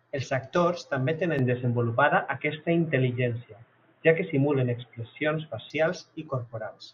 Els actors també tenen desenvolupada aquesta intel·ligència, ja que simulen expressions facials i corporals.